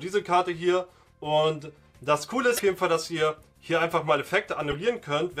diese Karte hier. Und das Coole ist jeden Fall, dass ihr hier einfach mal Effekte annullieren könnt,